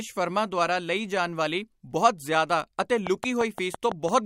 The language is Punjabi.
ਫਰਮਾਂ ਦੁਆਰਾ ਲਈ ਜਾਨ ਵਾਲੀ ਬਹੁਤ ਜ਼ਿਆਦਾ ਅਤੇ ਲੁਕੀ ਹੋਈ ਫੀਸ ਤੋਂ ਬਹੁਤ